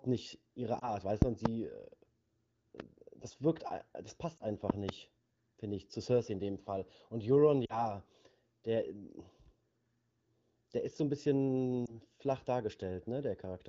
nicht ihre Art, weißt du, und sie, äh, das wirkt, das passt einfach nicht, finde ich, zu Cersei in dem Fall. Und Euron, ja, der der ist so ein bisschen flach dargestellt, ne, der Charakter.